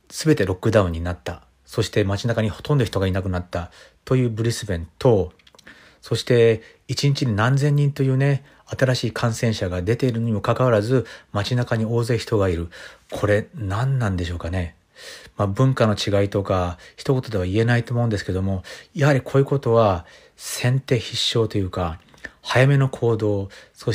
全てロックダウンになった。そして街中にほとんど人がいなくなったというブリスベンと、そして1日に何千人というね、新しい感染者が出ているにもかかわらず、街中に大勢人がいる。これ何なんでしょうかね。まあ、文化の違いとか、一言では言えないと思うんですけども、やはりこういうことは先手必勝というか、早めの行動、そし